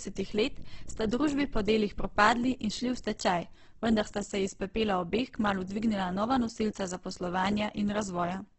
let sta družbi po delih propadli in šli v stečaj, vendar sta se iz pepela obeh kmalu dvignila nova nosilca zaposlovanja in razvoja.